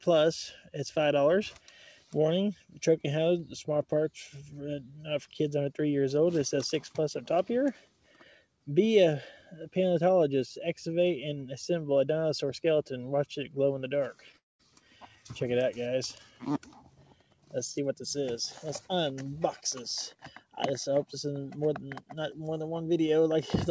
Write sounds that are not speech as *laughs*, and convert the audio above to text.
plus it's five dollars. Warning: Choking house, smart parts for, uh, not for kids under three years old. It says six plus up top here. Be a, a paleontologist. Excavate and assemble a dinosaur skeleton. Watch it glow in the dark. Check it out, guys. Let's see what this is. Let's unbox this. I just hope this is more than not more than one video like *laughs* the